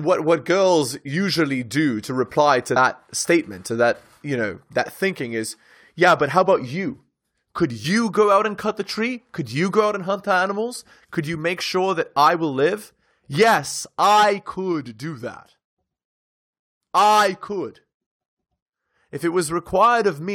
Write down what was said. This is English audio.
what what girls usually do to reply to that statement, to that, you know, that thinking is, yeah, but how about you? Could you go out and cut the tree? Could you go out and hunt the animals? Could you make sure that I will live? Yes, I could do that. I could. If it was required of